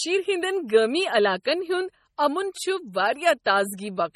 کشیر ہندین گامی علاقن ہند امن چھ واریاہ تازگی